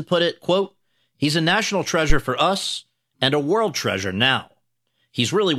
put it, quote, he's a national treasure for us and a world treasure now. He's really